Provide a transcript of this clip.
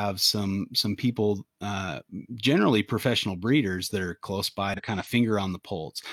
some some people uh, generally professional breeders that are close by kind of finger on the pulse